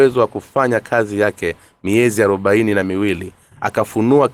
wa kufanya kazi yake miezi arobaini na miwili akafunua